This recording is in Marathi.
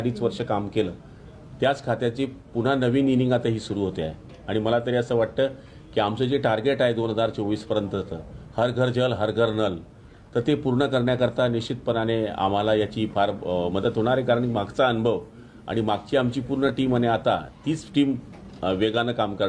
अडीच वर्ष काम केलं त्याच खात्याची पुन्हा नवीन इनिंग आता ही सुरू होते आहे आणि मला तरी असं वाटतं की आमचं जे टार्गेट आहे दोन हजार चोवीसपर्यंतचं हर घर जल हर घर नल तर ते पूर्ण करण्याकरता निश्चितपणाने आम्हाला याची फार मदत होणार आहे कारण मागचा अनुभव आणि मागची आमची पूर्ण टीम आणि आता तीच टीम वेगानं काम